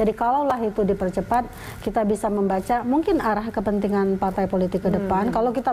Jadi kalaulah itu dipercepat kita bisa membaca mungkin arah kepentingan partai politik ke depan. Hmm. Kalau kita